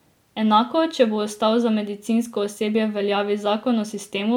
Enako, če bo ostal za medicinsko osebje v veljavi zakon o sistemu